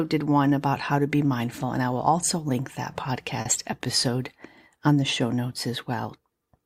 did one about how to be mindful, and I will also link that podcast episode on the show notes as well.